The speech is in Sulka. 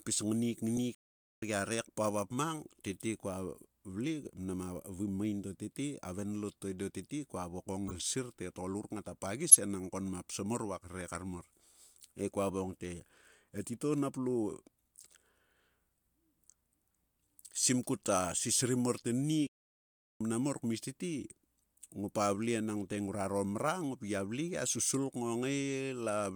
pis ngnnik ngnnik gia re kpavap mang, tete kua-vvle, mnam a main to tete, a venloot to eda tete, kua vokong lsir te o tgoluk ngata pagis enang ko nma psom mor va krere kar mor. He kua vokong te, e titou nap lo sim kut a sisrim mor tennik, mnam mor kmis tete, ngopa vle enang the ngruaro ngop gia susul kngongae la